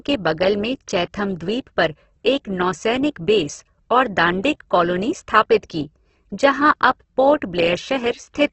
के बगल में चैथम द्वीप पर एक नौसैनिक बेस और दांडिक कॉलोनी स्थापित की, जहां अब पोर्ट ब्लेयर शहर स्थित